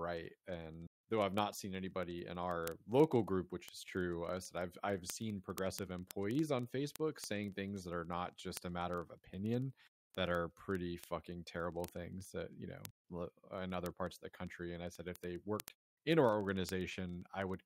right. And though I've not seen anybody in our local group, which is true, I said I've I've seen progressive employees on Facebook saying things that are not just a matter of opinion, that are pretty fucking terrible things that you know in other parts of the country. And I said if they worked in our organization, I would